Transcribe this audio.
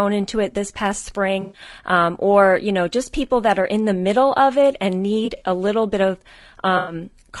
into it this past spring, um, or, you know, just people that are in the middle of it and need a little bit of um,